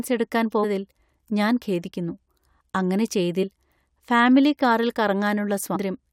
എടുക്കാൻ പോകാത്തതിൽ ഞാൻ ഖേദിക്കുന്നു. അങ്ങനെ ചെയ്തിരുന്നെങ്കിൽ ഫാമിലി കാറിൽ കറങ്ങാനുള്ള സ്വാതന്ത്ര്യം